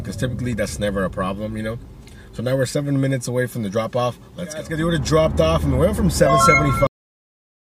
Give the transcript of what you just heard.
because typically that's never a problem, you know. So now we're seven minutes away from the drop off. Let's Guys, go. They would have dropped off, and we went from 775 925.